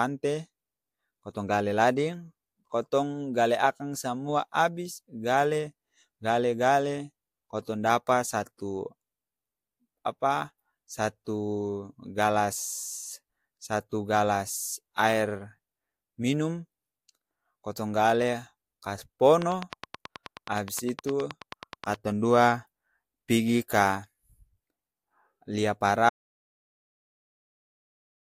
pante, kotong gale lading, kotong gale akang samua abis, gale gale gale kotong dapa satu apa satu galas aer minum, kotong gale kas pono, abis itu katong dua pigi ka lia paraho,